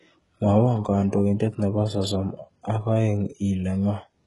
Mwowon kandoiindet nebo sosom ak aeng' ile n'go